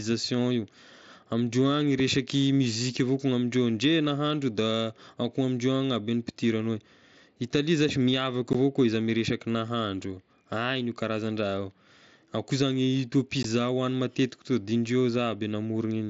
civilisation io, ame indreo any e resaky miziky avao koa ame indreo, ndre nahandro da akoa ame ndreo agny aby ny mpitia raha ny hoe Italia zashy miavaka avao koa izy ame resaky nahandro, hainy io karazan-draha io, akoa zagny ito pizza hoagny matetiky toa de indreo iza aby ny namorigny